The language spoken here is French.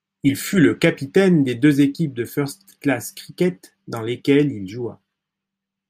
Il fut le capitaine des deux équipes de first-class cricket dans lesquelles il joua.